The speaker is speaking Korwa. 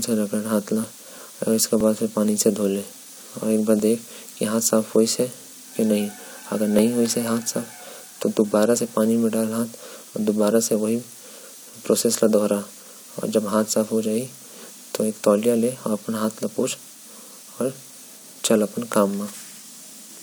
ल पानी से धो ले। आऊ फिर नैपकिन से अपन हाथ ल पूछ ले।